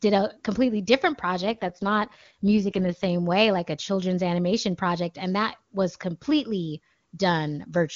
did a completely different project that's not music in the same way, like a children's animation project, and that was completely done virtually.